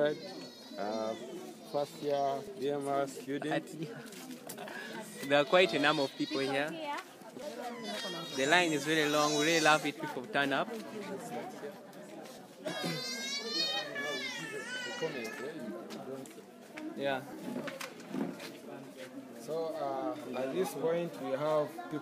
uh, first year BMR student. there are quite a number of people here. The line is really long. We really love it. People turn up. Yeah. So uh, at this point, we have